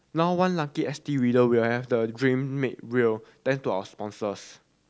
now one lucky S T reader will have that dream made real thanks to our sponsors